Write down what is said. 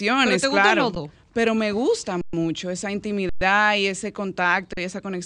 ambiciones. te gusta claro pero me gusta mucho esa intimidad y ese contacto y esa conexión